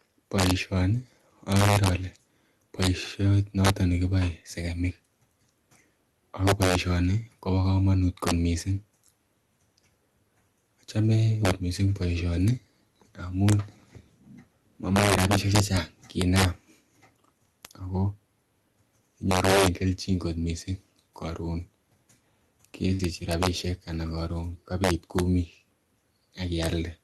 Boishoni okere ole boishet noton nekiboe sekemi akoboishoni kobo komonut kot missing' ochome kot missing' boisioni amun momoe rabishek chechang kinam ako inyorune keljin kot missing' koron kesich rabinik anan koron kabit kumik ak ialde